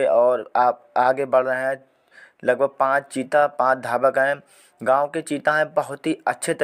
और आप आगे बढ़ रहे हैं लगभग पाँच चीता पाँच धावक हैं गाँव के चीता हैं बहुत ही अच्छे